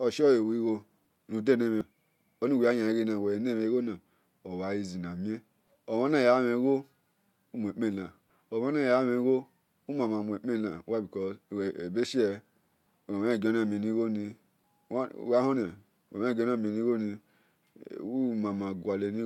osho-lue-igha oni-uwe-yan-yahen enemhen-igho-na obba easy na mien omhan gha mhen igho umuekpen na why because ebieghie uwe mhan legiona mienigho ni umama gua he-nigho